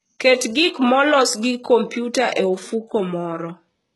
Ket gik molos gi kompyuta e ofuko moro.